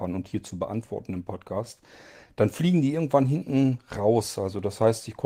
und hier zu beantworten im Podcast, dann fliegen die irgendwann hinten raus. Also das heißt, ich